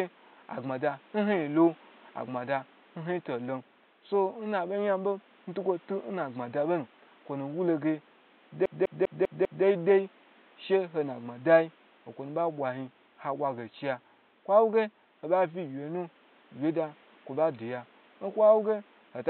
agbmada hn hn to lo so nna be nya mibo ntukwo tu na gbmada bonu kwo nu wu loge dai dai she ho na gbadayi okwo nu wuge okwonu ba bwa zhin ha bwa gaiciya hawu ge hobavi gyi wye nu gyiwye da kwo ba di ya, nkwo wu ge hota